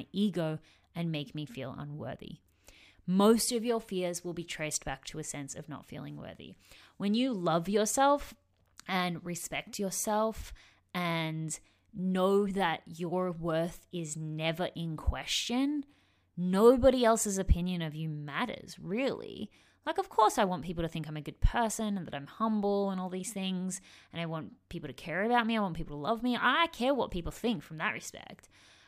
ego and make me feel unworthy. Most of your fears will be traced back to a sense of not feeling worthy. When you love yourself and respect yourself and know that your worth is never in question, nobody else's opinion of you matters, really. Like, of course, I want people to think I'm a good person and that I'm humble and all these things. And I want people to care about me. I want people to love me. I care what people think from that respect.